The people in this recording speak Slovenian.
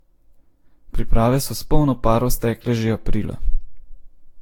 Priprave so s polno paro stekle že aprila.